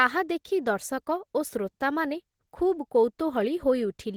ତାହା ଦେଖି ଦର୍ଶକ ଓ ଶ୍ରୋତାମାନେ, ଖୁବ୍ କୌତୂହଳୀ ହୋଇଉଠିଲେ